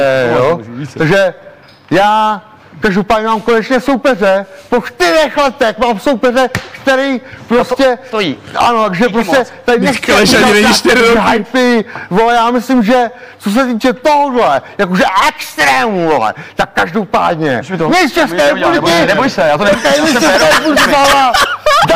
Eh, takže já Každopádně mám konečně soupeře. Po čtyřech letech mám soupeře, který prostě... No to stojí. Ano, takže Díky prostě moc. tady nechci ani není čtyři roky. Hypy, vole, já myslím, že co se týče tohohle, jakože extrému, vole, tak každopádně. My z České republiky... Neboj se, já to neboj. Počkej, České republiky